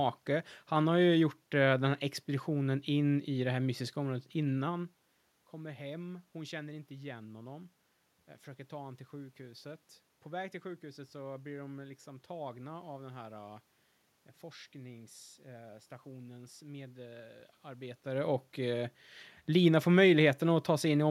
make. Han har ju gjort eh, den här expeditionen in i det här mystiska området innan. Kommer hem, hon känner inte igen honom. Eh, försöker ta honom till sjukhuset. På väg till sjukhuset så blir de liksom tagna av den här eh, forskningsstationens medarbetare och eh, Lina får möjligheten att ta sig in i